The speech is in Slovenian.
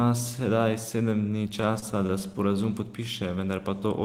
sedaj sedem dni časa, da sporazum podpiše, vendar pa to